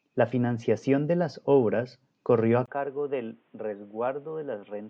La financiación de las obras corrió a cargo del "Resguardo de las